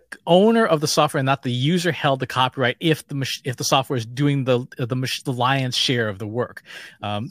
owner of the software, not the user, held the copyright if the mach- if the software is doing the the, mach- the lion's share of the work. Um,